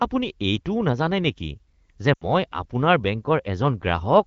আপুনি এইটোও নাজানে নেকি যে মই আপোনাৰ বেংকৰ এজন গ্ৰাহক? (গ্ৰাহক)